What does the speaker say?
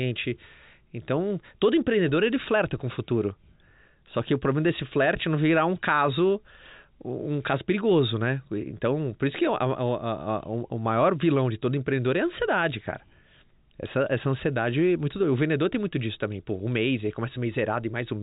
cliente. Então, todo empreendedor ele flerta com o futuro. Só que o problema desse flerte não virá um caso um caso perigoso, né? Então, por isso que a, a, a, o maior vilão de todo empreendedor é a ansiedade, cara essa, essa ansiedade é muito doido. O vendedor tem muito disso também, pô, um mês, aí começa o mês zerado, e mais um